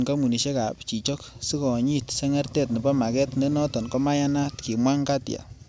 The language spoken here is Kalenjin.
kompunisiek ab chichok sikonyit sengertet nebo maget, ne noton komayamat,'' kimwa Ngatia